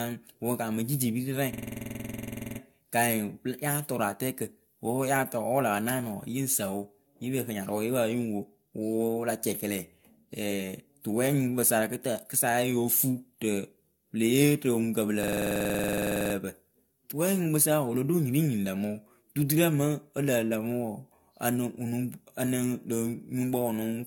wɨ kaamɨ jicipirɨrɛŋ kanyɩŋ pɨ ya tɔra tɛɛkǝ wǝ ya tɔ wǝ wɨ la pa naanɨ wɔɔ yɨŋ sǝ wʊ yɨ pǝ nyarʊ ya pa ya yɨŋ wo. wɨ wɨla cɛkɛlɛ tuwɛnyuŋkpǝ sa rɨ kɨtɨ kɨsa yayofuu rɨ pɨle yee ro oŋuŋkǝ pɨlǝpǝ. Tuwɛɛnyuŋkpɨ sa wɔɔ wɨlo ɖo nyiriŋnyi ŋ lǝmɨwʊ dudurǝ mɨŋ ǝ lǝǝ lǝmɨ wɔɔ ǝnɨŋ wɨnɨŋ ǝnɨŋ lǒ nyuŋkpǝ wɨ nɨŋ